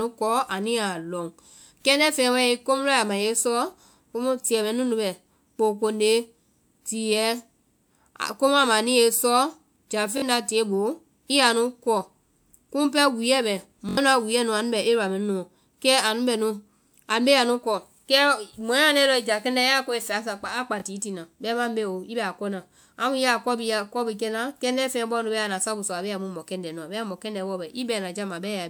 kɔɔ anu yaa lɔŋ, kɛndɛ́ feŋɛ wae komu ya a ma anu yɛi sɔ, komu tiɛ mɛɛ nu nu bɛ, póokonde, tiɛɛ, a- komu a ma anu yɛi sɔɔ, jáfeŋ la tie i boo i yaa anu kɔ, kum pɛɛ wúuɛ bɛ, mɔɛ nua wúuɛ nu anu bɛ area mɛɛ nunuɔ, kɛ anu bɛ nu anu be anu kɔ, kɛ mɔɛ a nae i ja keŋ la ya kɔe fɛa, sakpá a kpati i tina bɛima mbe oo, i bɛ a kɔnu, amu kɔ- kɔ bhii i bɛ a kɔna, kɛndɛ feŋɛ bɔɔ nu bɛɛ anda sabu sɔ a bea mu mɔkɛndɛ́ nuã bɛimã mu mɔkɛndɛ́ɛ bɔɔ bɛ i bɛnaja ma bɛɛ́ a